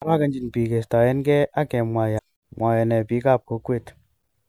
Arogenji pig kestoen ge ag kemwayat."mwoe ne pig ap kwokwet"